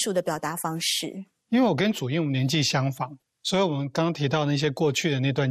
术的表达方式。因为我跟主，因我们年纪相仿，所以我们刚刚提到那些过去的那段